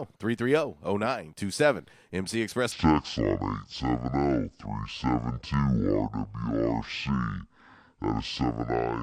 870-330-0927. MC Express text line 870-372-RWRC. That is